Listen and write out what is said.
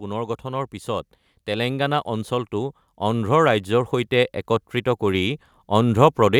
পুনৰ্গঠনৰ পিছত তেলেংগানা অঞ্চলটো অন্ধ্ৰ ৰাজ্যৰ সৈতে একত্ৰিত কৰি অন্ধ্ৰ প্ৰদেশ